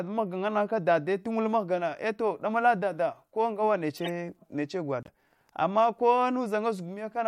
mghga nan nghaka dada ta wuwa mghgana eto damala dada ko ngawa neche gwada ama ko na uzhannya zugume kana